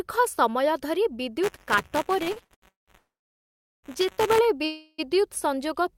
ଦୀର୍ଘ ସମୟ ଧରି ବିଦ୍ୟୁତ କାଟ ପରେ ଯେତେବେଳେ ବିଦ୍ୟୁତ ସଂଯୋଗ